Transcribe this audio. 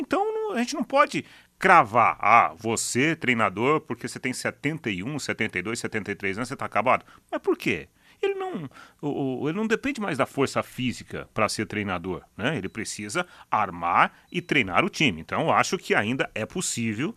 Então, a gente não pode cravar, ah, você, treinador, porque você tem 71, 72, 73 anos, você está acabado. Mas por quê? Ele não, ele não depende mais da força física para ser treinador. Né? Ele precisa armar e treinar o time. Então, acho que ainda é possível,